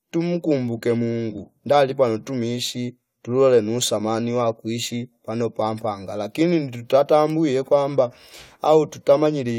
tumkumbuke Mungu ndali pa no tumishi tulole nusamani wa kuishi pano pampapangala lakini ndu tatambuye kwamba au tutamanyili